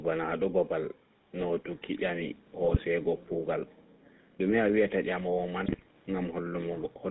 bana aɗo ɓaɓal nootuki yaami hosego kuugam ɗume awiata yamowo man ngam